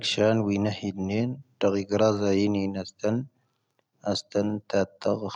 ⴰⴽⵙⵀⴰⵏ ⵡⴻⵏⴰⵀⴻⴷⵏⴻⵏⴻ, ⵜⴳⵀⴻⴻⴳⵔⴰⵣⴰⴻⵏⵉⵏⴻ ⵏⴰⵙⵜⴰⵏ,. ⴰⵙⵜⴰⵏ ⵜⴰⵜⴰⴳⵀⴰ